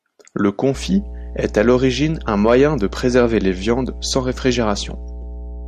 Le confit est à l'origine un moyen de préserver les viandes sans réfrigération.